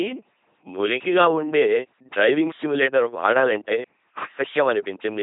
మురికిగా ఉండే driving simulator వాడాలంటే అసహ్యమనిపించింది.